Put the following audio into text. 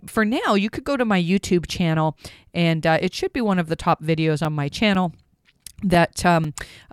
for now, you could go to my YouTube channel, and uh, it should be one of the top videos on my channel that um,